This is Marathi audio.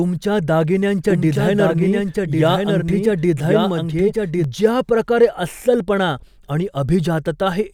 तुमच्या दागिन्यांच्या डिझायनरनी या अंगठीच्या डिझाइनमध्ये ज्या प्रकारे अस्सलपणा आणि अभिजातता हे